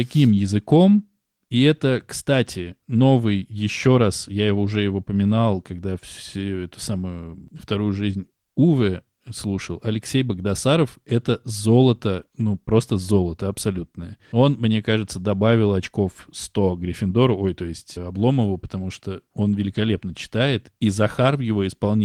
таким языком, и это, кстати, новый, еще раз, я его уже его поминал, когда всю эту самую вторую жизнь Увы слушал. Алексей Богдасаров — это золото, ну, просто золото абсолютное. Он, мне кажется, добавил очков 100 Гриффиндору, ой, то есть Обломову, потому что он великолепно читает, и Захар в его исполнении